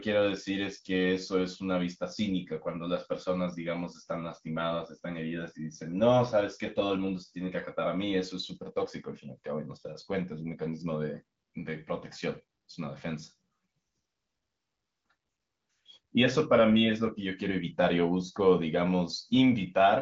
quiero decir es que eso es una vista cínica, cuando las personas, digamos, están lastimadas, están heridas y dicen, no, sabes que todo el mundo se tiene que acatar a mí, eso es súper tóxico al fin y al cabo y no te das cuenta, es un mecanismo de, de protección, es una defensa. Y eso para mí es lo que yo quiero evitar, yo busco, digamos, invitar